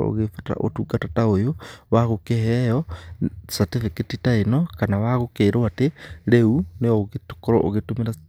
ũgĩbatara ũtungata ta ũyũ wa gũkĩheyo catĩbĩkĩti ta ĩno, kana wagũkĩrwo atĩ rĩu noũgĩkorwo ũgĩtũmĩra